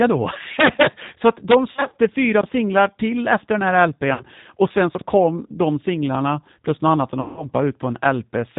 då. så att de släppte fyra singlar till efter den här LPn och sen så kom de singlarna plus något annat som de kompa ut på en LP